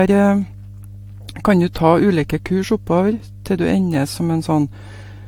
der kan du ta ulike kurs oppover til du ender som en sånn